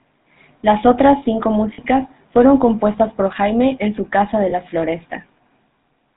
Las otras cinco músicas fueron compuestas por Jaime en su casa de La Floresta.